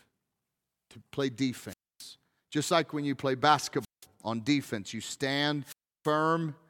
to play defense. Just like when you play basketball on defense, you stand firm